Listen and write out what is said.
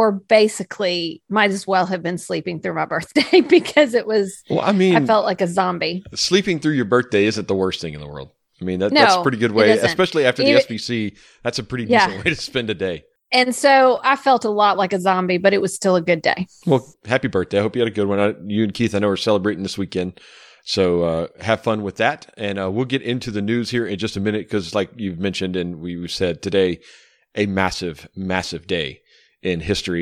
or basically might as well have been sleeping through my birthday because it was, well, I mean, I felt like a zombie. Sleeping through your birthday isn't the worst thing in the world. I mean, that, no, that's a pretty good way, especially after the SBC. That's a pretty decent yeah. way to spend a day. And so I felt a lot like a zombie, but it was still a good day. Well, happy birthday. I hope you had a good one. I, you and Keith, I know, are celebrating this weekend. So uh, have fun with that. And uh, we'll get into the news here in just a minute because, like you've mentioned and we, said today, a massive, massive day in history